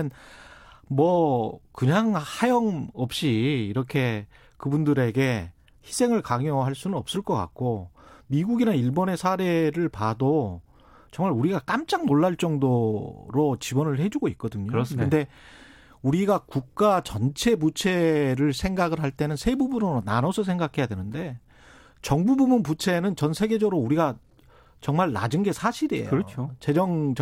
뭐 그냥 하염 없이 이렇게 그분들에게 희생을 강요할 수는 없을 것 같고 미국이나 일본의 사례를 봐도 정말 우리가 깜짝 놀랄 정도로 지원을 해주고 있거든요. 그런데 우리가 국가 전체 부채를 생각을 할 때는 세 부분으로 나눠서 생각해야 되는데 정부 부문 부채는 전 세계적으로 우리가 정말 낮은 게 사실이에요. 그렇죠. 재정